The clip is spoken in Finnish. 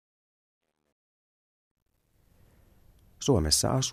kuin ennen. Suomessa asuu